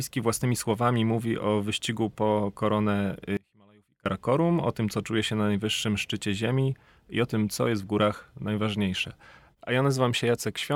Wielicki własnymi słowami mówi o wyścigu po koronę e, Karakorum, o tym, co czuje się na najwyższym szczycie Ziemi i o tym, co jest w górach najważniejsze. A ja nazywam się Jacek